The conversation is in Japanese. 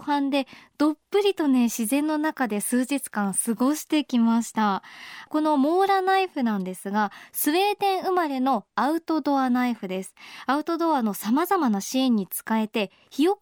畔でどっぷりとね自然の中で数日間過ごしてきましたこのモーラナイフなんですがスウェーデン生まれのアウトドアナイフですアウトドアの様々なシーンに使えて火起